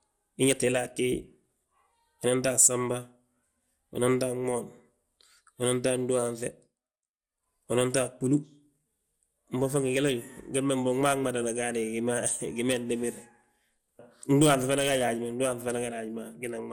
inyalti yale a ghiiyi, inanto a gsamba, inanto a gmoon, inanto a gdúhaanŧe, inanto a gbúlu. Mbo fe ngi gilayi, gembe mbo gmaag bâmadana gaadi gima intebir, gdúhaanŧe we fana gaaji ma, gdúhaanŧe fana gada haji ma a gina